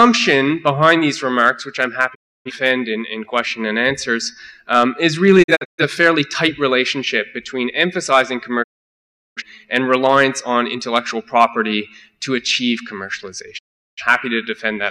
assumption behind these remarks, which I'm happy defend in, in question and answers, um, is really that there's a fairly tight relationship between emphasizing and reliance on intellectual property to achieve commercialization. happy to defend that